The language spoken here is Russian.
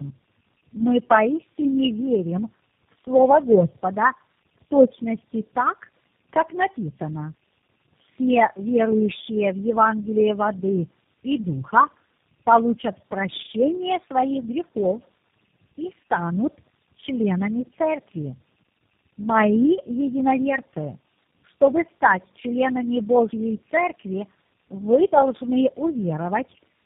Мы поистине верим в Слово Господа в точности так, как написано. Все верующие в Евангелие воды и духа получат прощение своих грехов и станут членами церкви. Мои единоверцы – чтобы стать членами Божьей Церкви, вы должны уверовать